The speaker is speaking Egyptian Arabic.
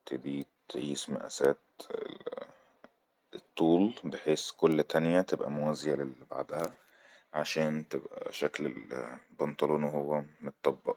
تئيس مئاسات الطول بحيس كل تانيه تبئا موازية لبعضها عشان تكو ن شكل البنطلون